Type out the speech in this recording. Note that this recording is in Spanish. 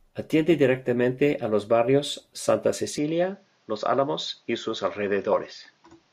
Atiende directamente a los barrios Santa Cecilia, Los Álamos y sus alrededores.